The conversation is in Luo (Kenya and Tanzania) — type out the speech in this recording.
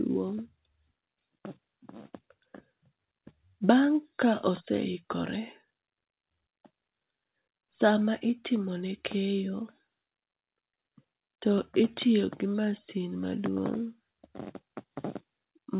maduong'. Bang' ka oseikore sama itimone keyo to itiyogi masin maduong'